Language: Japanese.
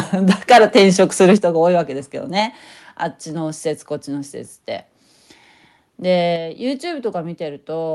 だから転職する人が多いわけですけどねあっちの施設こっちの施設って。で YouTube とか見てると